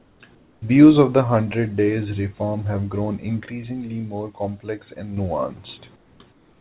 Views of the Hundred Days' Reform have grown increasingly more complex and nuanced.